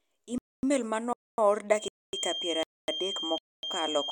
Imel mane oor dakika piero adek mokalo koa kuom mama wacho